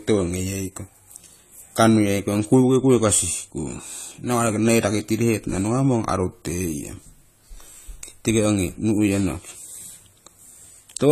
tiwo ngoyiekong kanuyeikong kukikuiiko shihikung nawah roki noii rakiteihetana ngnugamong arutieyong tkiki ongii nuiyonoki